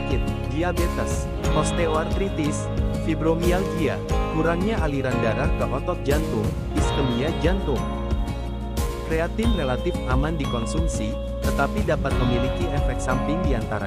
diabetes, osteoartritis, fibromialgia, kurangnya aliran darah ke otot jantung, iskemia jantung. Kreatin relatif aman dikonsumsi, tetapi dapat memiliki efek samping diantaranya,